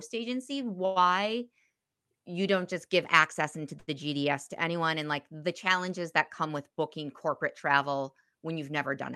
agency, why you don't just give access into the GDS to anyone and like the challenges that come with booking corporate travel when you've never done